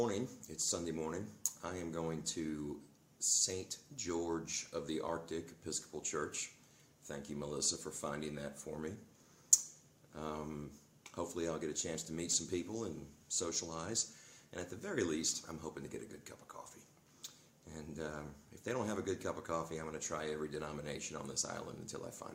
morning. It's Sunday morning. I am going to St. George of the Arctic Episcopal Church. Thank you, Melissa, for finding that for me. Um, hopefully, I'll get a chance to meet some people and socialize. And at the very least, I'm hoping to get a good cup of coffee. And um, if they don't have a good cup of coffee, I'm going to try every denomination on this island until I find